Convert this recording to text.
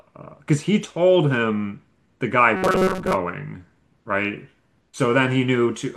because he told him the guy where they were going, right? So then he knew to